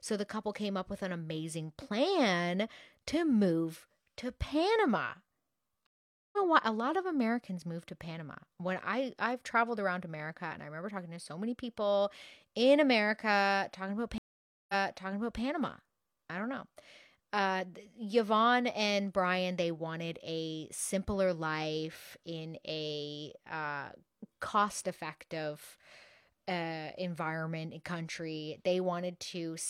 So the couple came up with an amazing plan to move to Panama. know why a lot of Americans move to Panama. When I I've traveled around America and I remember talking to so many people in America talking about Panama. I don't know. Uh, Yvonne and Brian they wanted a simpler life in a uh, cost effective uh, environment and country. They wanted to